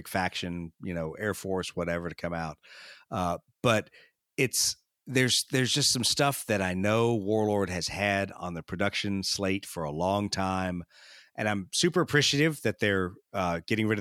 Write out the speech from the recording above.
faction, you know, Air Force, whatever, to come out. Uh, but it's there's there's just some stuff that I know Warlord has had on the production slate for a long time, and I'm super appreciative that they're uh, getting rid of